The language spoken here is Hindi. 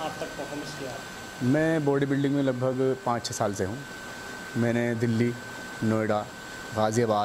आप तक परफॉर्मेंस किया मैं बॉडी बिल्डिंग में लगभग पाँच छः साल से हूँ मैंने दिल्ली नोएडा गाज़ियाबाद